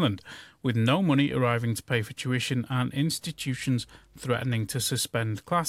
with no money arriving to pay for tuition and institutions threatening to suspend